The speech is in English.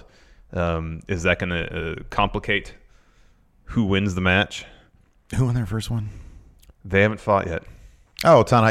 Um, is that going to uh, complicate who wins the match? Who won their first one? They haven't fought yet. Oh, Tanahashi.